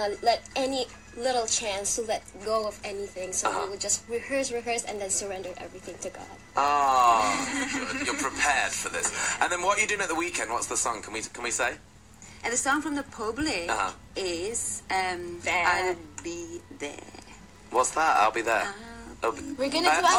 let any little chance to let go of anything. So uh-huh. we would just rehearse, rehearse, and then surrender everything to God. Ah, oh, you're prepared for this. And then what are you doing at the weekend? What's the song? Can we can we say? And the song from the public uh-huh. is um, there. I'll Be There. What's that? I'll Be There. I'll be oh, We're going to do a